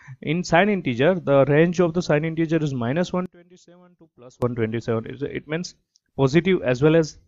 in signed integer the range of the signed integer is minus 127 to plus 127 it means positive as well as